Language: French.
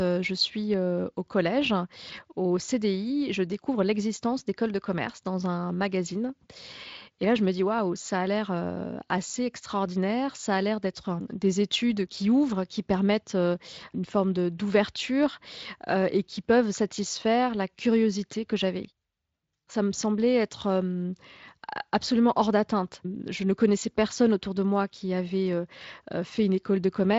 je suis au collège, au CDI, je découvre l'existence d'écoles de commerce dans un magazine. Et là, je me dis waouh, ça a l'air assez extraordinaire. Ça a l'air d'être des études qui ouvrent, qui permettent euh, une forme d'ouverture euh, et qui peuvent satisfaire la curiosité que j'avais. Ça me semblait être euh, absolument hors d'atteinte. Je ne connaissais personne autour de moi qui avait fait une école de commerce,